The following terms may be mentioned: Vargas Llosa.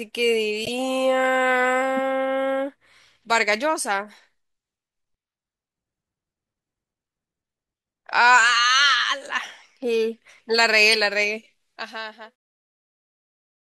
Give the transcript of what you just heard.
que diría Vargas Llosa. Ah, la, sí, la regué, la regué. Ajá, ajá.